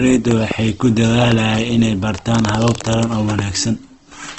waxay ku dadaalayaan inay bartaan habab taran oo wanaagsan.